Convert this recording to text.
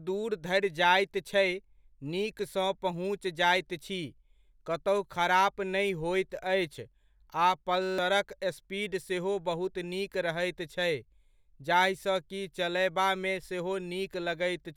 दूर धरि जाइत छै, नीकसँ पहुँच जाइत छी, कतहु खराप नहि होइत अछि आ पल्सरक स्पीड सेहो बहुत नीक रहैत छै, जाहिसँ कि चलयबामे सेहो नीक लगैत